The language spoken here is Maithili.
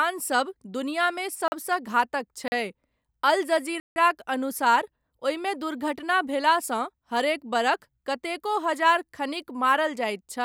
खदानसभ दुनियामे सभसँ घातक छै, अल जज़ीराक अनुसार, ओहिमे दुर्घटना भेलासँ हरेक बरख कतेको हज़ार खनिक मारल जाइत छथि।